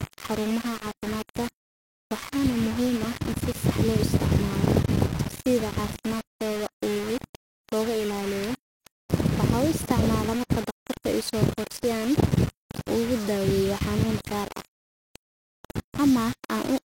harumaha cafimadka, waxana lagahela si sax loisticmalo, sida cafimadka logailaliyo, mawa uisticmala dagtarka isogore ogudaweyo u gaar ah, ama aan